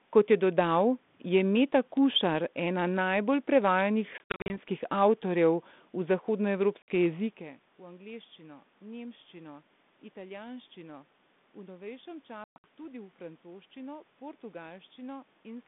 Kot je dodal, je Meta Kušar ena najbolj prevajanih slovenskih avtorjev v zahodnoevropske jezike, v angleščino, nemščino, italijanščino, v novejšem času tudi v francoščino, portugalščino in